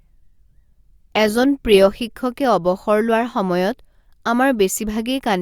এজন প্ৰিয় শিক্ষকে অৱসৰ লোৱাৰ সময়ত আমাৰ বেছিভাগেই